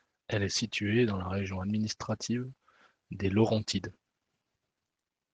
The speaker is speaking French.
Elle est située dans la région administrative des Laurentides.